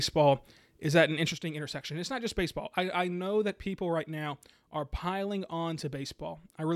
baseball is at an interesting intersection. It's not just baseball. I, I know that people right now are piling on to baseball. I really